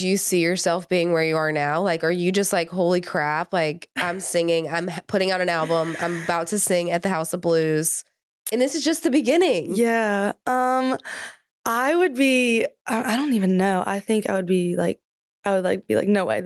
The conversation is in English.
you see yourself being where you are now? Like, are you just like, holy crap, like I'm singing, I'm putting out an album, I'm about to sing at the House of Blues, and this is just the beginning? Yeah. Um, I would be, I don't even know. I think I would be like, I would like be like, no way,